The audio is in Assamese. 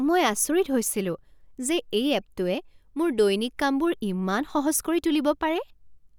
মই আচৰিত হৈছিলো যে এই এপটোৱে মোৰ দৈনিক কামবোৰ ইমান সহজ কৰি তুলিব পাৰে।